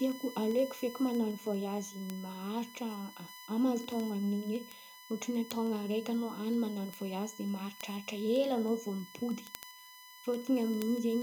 tiàko aleoko feky man̈ano vôiazy maharitra a- aman-taon̈on’iny ai. Ohatrin’ny hoe taon̈a araiky an̈ao an̈y man̈ano vôiazy de maharitraritra ela an̈ao vô mipody. Fotony amin’in̈y zen̈y